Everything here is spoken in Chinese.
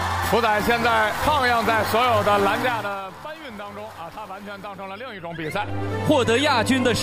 福仔现在徜徉在所有的栏架的搬运当中啊，他完全当成了另一种比赛。获得亚军的